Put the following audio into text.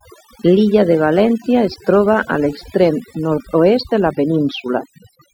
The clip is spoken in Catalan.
L'illa de Valentia es troba a l'extrem nord-oest de la península.